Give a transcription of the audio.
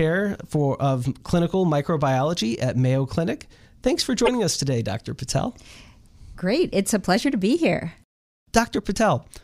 Chair for, of Clinical Microbiology at Mayo Clinic. Thanks for joining us today, Dr. Patel. Great. It's a pleasure to be here. Dr. Patel,